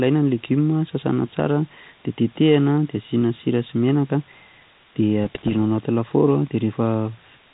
alaina ny legioma de sasana tsara a de tetehana de asiana sira sy menaka de ampidirina anaty lafaoro a de refa